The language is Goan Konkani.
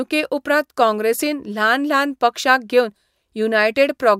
वेंचणुकेउपरांत काँग्रेसीन ल्हान ल्हान पक्षांक घेवन 'युनायटेड